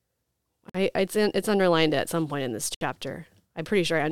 I it's in, it's underlined at some point in this chapter. I'm pretty sure I